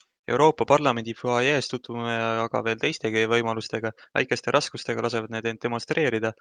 Euroopa parlamendi fuajees tutvume aga veel teistegi võimalustega, väikeste raskustega lasevad need end demonstreerida,